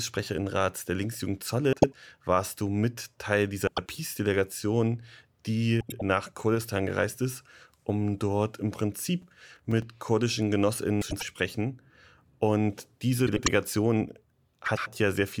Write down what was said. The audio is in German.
Bundessprecherinnenrats der Linksjugend Solid, warst du mit Teil dieser Peace-Delegation, die nach Kurdistan gereist ist, um dort im Prinzip mit kurdischen GenossInnen zu sprechen. Und diese Delegation hat ja sehr viele